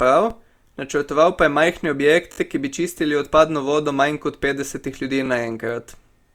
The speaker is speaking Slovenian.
naprav, načrtoval pa je majhne objekte, ki bi čistili odpadno vodo manj kot petdesetih ljudi naenkrat.